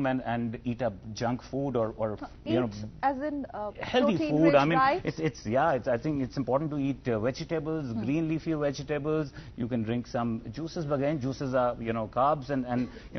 and and eat up junk food or or eat, you know as in uh, healthy food I mean it's it's yeah it's, I think it's important to eat uh, vegetables hmm. green leafy vegetables you can drink some juices but again juices are you know carbs carbs and, and you